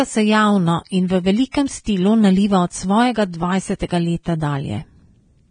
se javno in v velikem stilu naliva od svojega dvajsetega leta dalje.